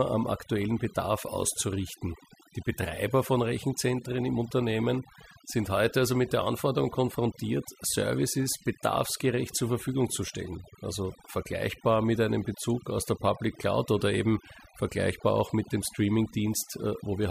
am aktuellen Bedarf auszurichten. Die Betreiber von Rechenzentren im Unternehmen sind heute also mit der Anforderung konfrontiert, Services bedarfsgerecht zur Verfügung zu stellen. Also vergleichbar mit einem Bezug aus der Public Cloud oder eben vergleichbar auch mit dem Streamingdienst, äh, wo wir